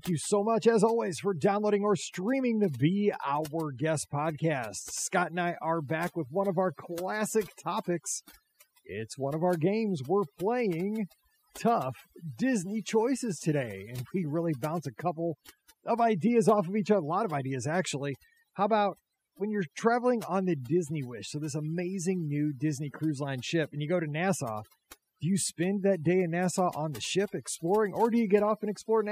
you so much, as always, for downloading or streaming the Be Our Guest podcast. Scott and I are back with one of our classic topics. It's one of our games. We're playing tough Disney choices today, and we really bounce a couple of ideas off of each other, a lot of ideas, actually. How about when you're traveling on the Disney Wish? So, this amazing new Disney cruise line ship, and you go to Nassau do you spend that day in Nassau on the ship exploring, or do you get off and explore